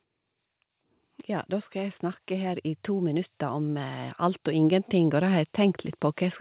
Ja, da skal jeg snakke her i to minutter om alt og ingenting, og da har jeg tenkt litt på hva jeg skal